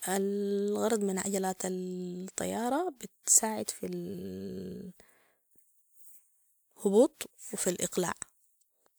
الغرض من عجلات الطيارة بتساعد في الهبوط وفي الإقلاع